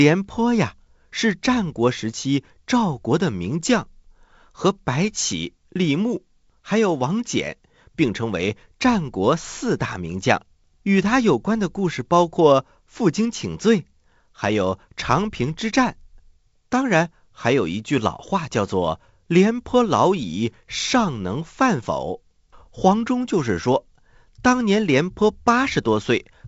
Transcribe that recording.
廉颇呀，是战国时期赵国的名将，和白起、李牧还有王翦并称为战国四大名将。与他有关的故事包括负荆请罪，还有长平之战。当然，还有一句老话叫做“廉颇老矣，尚能饭否？”黄忠就是说，当年廉颇八十多岁